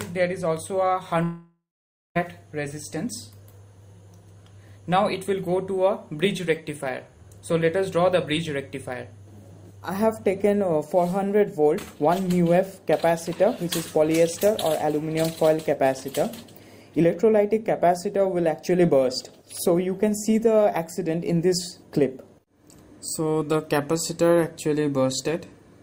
there is also a 100 watt resistance now it will go to a bridge rectifier so let us draw the bridge rectifier. I have taken a uh, 400 volt 1 μF capacitor which is polyester or aluminum foil capacitor. Electrolytic capacitor will actually burst. So you can see the accident in this clip. So the capacitor actually bursted